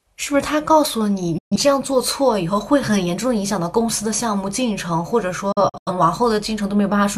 是不是他告诉你，你这样做错以后会很严重的影响到公司的项目进程，或者说，嗯，往后的进程都没有办法顺